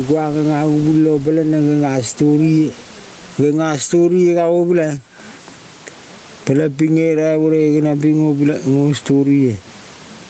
kuang genga umbul leong peleng neng genga storie. Genga storie kango pilai peleng pinge raivonoi geniong pingo pilai ngo storiea,